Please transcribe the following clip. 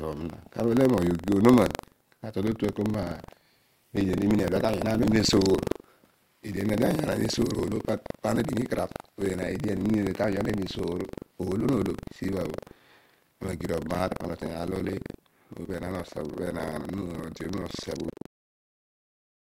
zina kana obele eko moghi ogir onoman na tol totu na kol median emin edua ta anyu enaan esoor. Edian edua tany enaan esoor. pana na dighi mikarabh. Edua ta anyu enaan osoor oodio nolo siibha. ana gir obam aar pana oteiy aar loole penaan ode onuma osebh